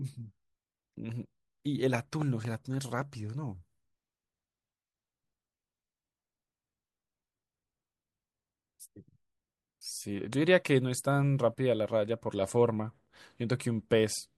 Ujú, ujú. Y el atún, los el atún es rápido, ¿no? Sí, Sí, yo diría que no es tan rápida la raya por la forma. Yo Siento que un pez